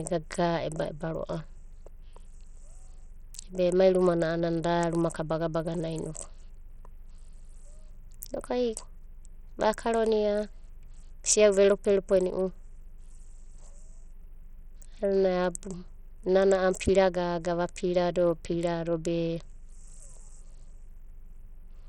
egaebagana inokai ai siauri veroperopeni'u. Nana a'anai pira gaga, va pira do pira do be